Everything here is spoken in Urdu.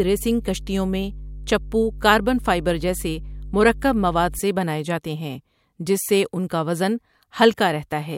ریسنگ کشتیوں میں چپو کاربن فائبر جیسےمرکب مواد سے بناۓ جاتے ہیں جس سے ان کا وزن ہلکا رہتا ہے.